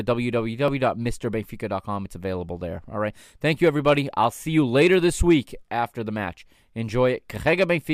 www.mrbenfica.com. It's available there. All right. Thank you, everybody. I'll see you later this week after the match. Enjoy it. Carrega Benfica.